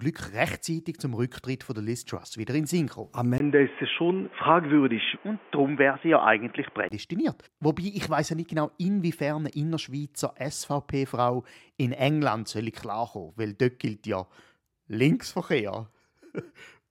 Glück rechtzeitig zum Rücktritt von der Liz Truss wieder in Sinn Am Ende ist es schon fragwürdig. Und darum wäre sie ja eigentlich prädestiniert. Wobei ich weiß ja nicht genau, inwiefern eine Innerschweizer SVP-Frau in England soll klarkommen, weil dort gilt ja Linksverkehr.